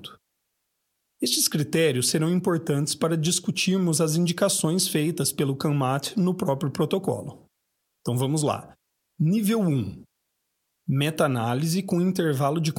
Estes critérios serão importantes para discutirmos as indicações feitas pelo CAMAT no próprio protocolo. Então vamos lá. Nível 1: meta-análise com intervalo de